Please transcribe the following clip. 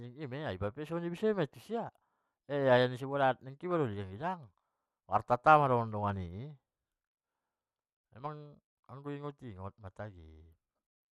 kerek in maia, au pe in masoni u baen tusia he aya nisi bodat nikku ma tusia, martata ma dongan-dongan i i, memang go di ingot-ingot tagi.